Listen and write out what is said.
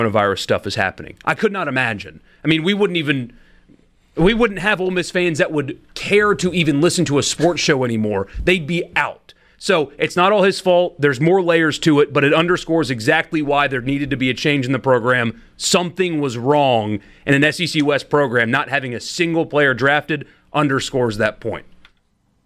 coronavirus stuff is happening. I could not imagine. I mean, we wouldn't even we wouldn't have Ole Miss fans that would care to even listen to a sports show anymore. They'd be out. So it's not all his fault. There's more layers to it, but it underscores exactly why there needed to be a change in the program. Something was wrong, and an SEC West program not having a single player drafted underscores that point.